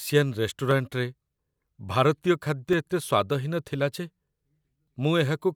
Parisian ରେଷ୍ଟୁରାଣ୍ଟରେ ଭାରତୀୟ ଖାଦ୍ୟ ଏତେ ସ୍ୱାଦହୀନ ଥିଲା ଯେ ମୁଁ ଏହାକୁ